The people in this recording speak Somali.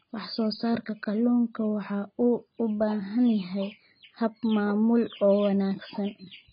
Wax soo saarka kalluunka waxa uu u baahan yahay hab maamul oo wanaagsan.